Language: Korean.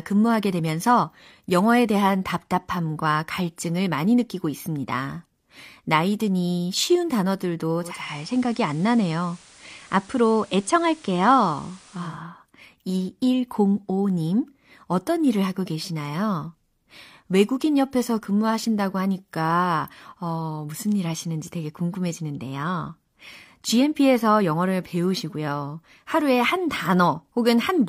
근무하게 되면서 영어에 대한 답답함과 갈증을 많이 느끼고 있습니다. 나이 드니 쉬운 단어들도 잘 생각이 안 나네요. 앞으로 애청할게요. 아, 2105님, 어떤 일을 하고 계시나요? 외국인 옆에서 근무하신다고 하니까 어, 무슨 일 하시는지 되게 궁금해지는데요. GMP에서 영어를 배우시고요. 하루에 한 단어 혹은 한